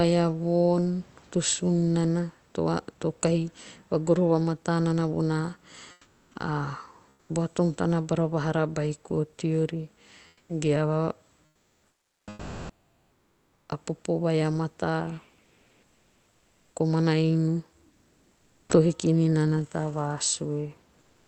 vai a vaon to sun nana to kahi va garoho va mataa nana bona a buatom tana komana inu to hiki ninana ta vasue.